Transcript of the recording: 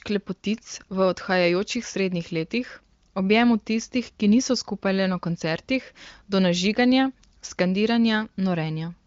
lepotic v odhajajočih srednjih letih, objemov tistih, ki niso skupaj le na koncertih, do nažiganja, skandiranja, norenja.